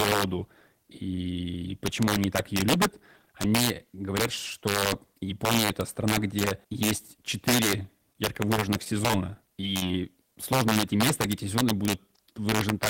природу – и почему они так ее любят, они говорят, что Япония — это страна, где есть четыре ярко выраженных сезона, и сложно найти место, где эти сезоны будут выражены так